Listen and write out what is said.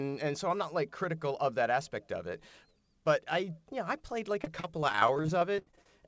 and so I'm not like critical of that aspect of it, but I you know I played like a couple of hours of it,